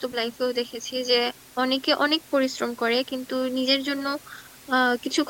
লাইফেও দেখেছি যে অনেকে অনেক পরিশ্রম করে কিন্তু নিজের জন্য আহ, কিছু